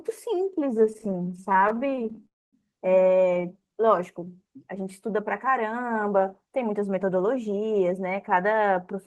simples, assim, sabe? É, lógico, a gente estuda pra caramba, tem muitas metodologias, né? Cada